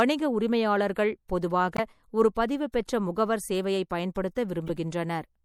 வணிக உரிமையாளர்கள் பொதுவாக ஒரு பதிவுபெற்ற முகவர் சேவையை பயன்படுத்த விரும்புகின்றனர்.